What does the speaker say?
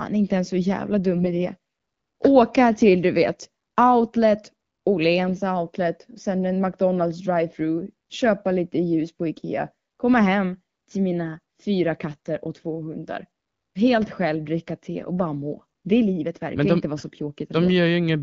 inte en så jävla dum idé åka till, du vet, outlet, Åhléns outlet, sen en McDonalds drive-through, köpa lite ljus på Ikea, komma hem till mina fyra katter och två hundar. Helt själv, dricka te och bara må. Det är livet verkar de, inte vara så pjåkigt. Ändå. De gör ju inget